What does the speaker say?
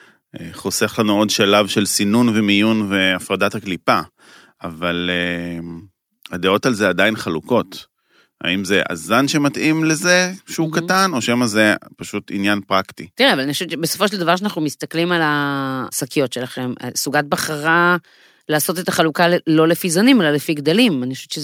אה, חוסך לנו עוד שלב של סינון ומיון והפרדת הקליפה. אבל אה, הדעות על זה עדיין חלוקות. האם זה הזן שמתאים לזה שהוא mm-hmm. קטן, או שמא זה פשוט עניין פרקטי? תראה, אבל אני חושבת שבסופו של דבר שאנחנו מסתכלים על השקיות שלכם, אה, סוגת בחרה לעשות את החלוקה לא לפי זנים, אלא לפי גדלים. אני חושבת שזה